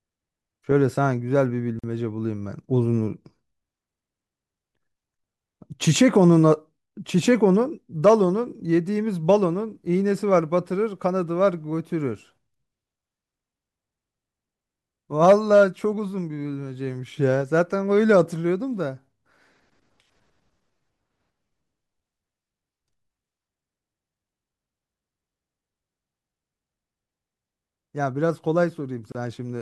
Şöyle sana güzel bir bilmece bulayım ben. Uzun. Çiçek onun çiçek onun, dal onun, yediğimiz balonun iğnesi var batırır, kanadı var götürür. Vallahi çok uzun bir bilmeceymiş ya. Zaten öyle hatırlıyordum da. Ya biraz kolay sorayım sana şimdi.